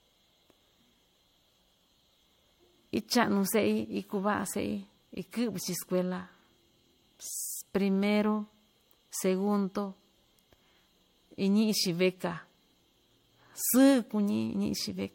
ichaꞌa‑nu seꞌi ikuvaꞌa seꞌi ikɨꞌvɨ‑chi skuela primeru, segundo, iñiꞌi‑chi beca sɨɨ kuñi iñiꞌi‑chi beca